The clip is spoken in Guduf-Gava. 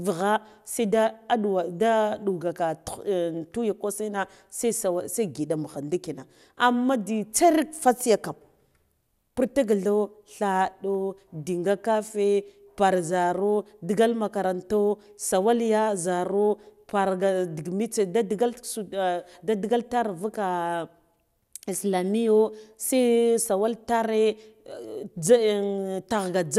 vugha suda aɗuwo da aɗu gaka tuya kosaina se sawal se ngiɗa mugha ndikina amma jzitsa er fatsiya kam putikdho thadho ndinga kafe part zharo ndigal makaranto sawalya zhara parya dig mitse da digal su da da digal ter vuka islamiyo se sawal tare tagh ga